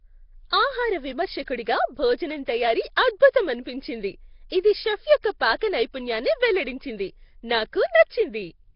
ఆహార విమర్శకుడిగా, భోజనం తయారీ అద్భుతమనిపించింది, ఇది షెఫ్ యొక్క పాక నైపుణ్యాన్ని వెల్లడించింది. నాకు నచ్చింది.